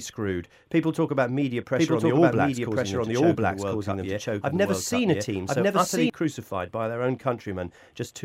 screwed. People talk about media pressure on the All Blacks causing them to choke in the World Cup year. I've never seen a team so utterly crucified by their own countrymen just two